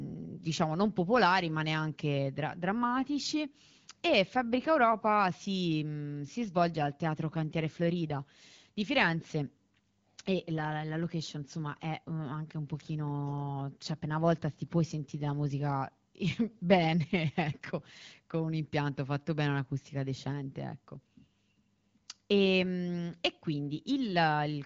diciamo non popolari ma neanche dra- drammatici. E Fabbrica Europa si, mh, mm, si svolge al Teatro Cantiere Florida di Firenze. E la, la, location, insomma, è mm, anche un pochino. Cioè, appena volta ti puoi sentire la musica bene, ecco, con un impianto fatto bene, un'acustica decente, ecco. E, ehm, e quindi il, il,